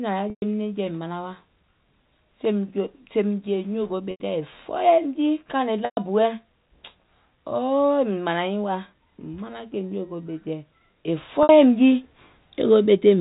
nàŋ yaȧ jeim nɛ̀ŋjeɛ̀ manaŋ wa. Sèèìm jè nyòògoò ɓèteɛ̀ è fɔɔyɛ̀ìm jii kàànè laabuɛ̀. O o o, mànȧiŋ wa, manaŋ kèè nyòògoò ɓèteɛ̀, è fɔɔyɛ̀ìm jii, nyòògoò ɓète